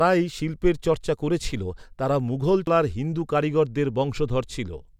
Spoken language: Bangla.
এই শিল্পের চর্চা করেছিল, তারা মুঘল চিত্রকলার হিন্দু কারিগরদের বংশধর ছিল।